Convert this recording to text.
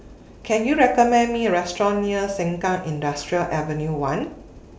Can YOU recommend Me A Restaurant near Sengkang Industrial Avenue one